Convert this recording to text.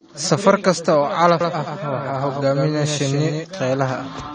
Safar kasta oo calaf ah waxaa hogaaminaya shinni shaqaale ah.